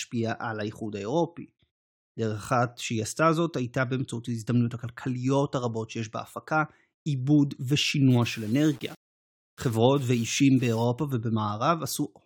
להשפיע על האיחוד האירופי. דרך אחת שהיא עשתה זאת הייתה באמצעות ההזדמנויות הכלכליות הרבות שיש בהפקה, עיבוד ושינוע של אנרגיה. חברות ואישים באירופה ובמערב עשו